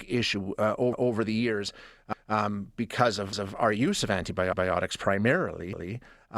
issue uh, over the years um, because of our use of antibiotics primarily.